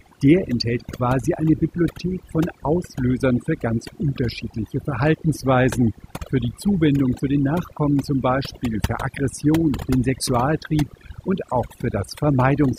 Der enthält quasi eine Bibliothek von Auslösern für ganz unterschiedliche Verhaltensweisen, für die Zuwendung zu den Nachkommen zum Beispiel, für Aggression, den Sexualtrieb und auch für das Vermeidungsverhalten.